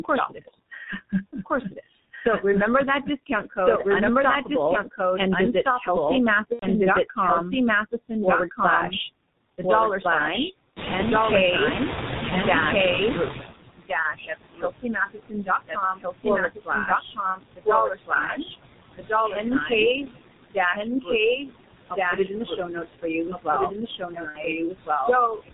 unstoppable. Of course it is. so remember that discount code unstoppable and visit kelseymatheson.com forward slash the dollar sign 10K dash group. That's kelseymatheson.com forward slash the dollar sign 10K dash group. I'll put it in the show notes for you as well. And I am so